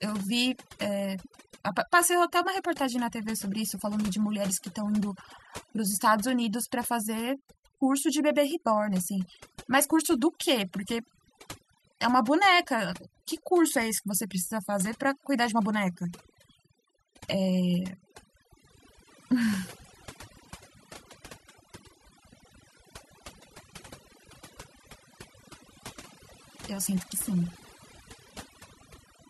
eu vi. é, a- pa- Passei até uma reportagem na TV sobre isso, falando de mulheres que estão indo para os Estados Unidos para fazer curso de bebê reborn, assim. Mas curso do quê? Porque é uma boneca. Que curso é esse que você precisa fazer para cuidar de uma boneca? É, eu sinto que sim.